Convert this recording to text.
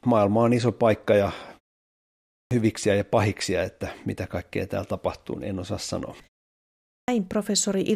maailma on iso paikka ja hyviksiä ja pahiksia, että mitä kaikkea täällä tapahtuu, niin en osaa sanoa. Näin professori